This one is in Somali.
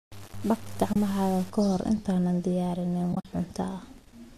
Dhaq gacmahaaga ka hor intaadan diyaarin wax cunto ah.